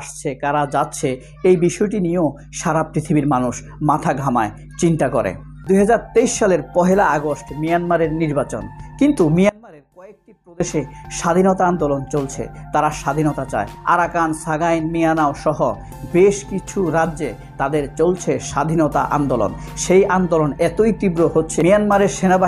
আসছে কারা যাচ্ছে এই বিষয়টি নিয়েও সারা পৃথিবীর মানুষ মাথা ঘামায় চিন্তা করে দুই সালের পহেলা আগস্ট মিয়ানমারের নির্বাচন কিন্তু মিয়ানমারের প্রদেশে স্বাধীনতা আন্দোলন চলছে তারা স্বাধীনতা চায় আরাকান সাগাইন মিয়ানাও সহ বেশ কিছু রাজ্যে তাদের চলছে স্বাধীনতা আন্দোলন সেই আন্দোলন এতই তীব্র হচ্ছে মিয়ানমারের সেনাবাহিনী